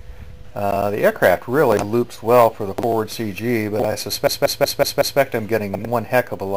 uh, the aircraft really loops well for the forward CG, but I suspect I'm getting one heck of a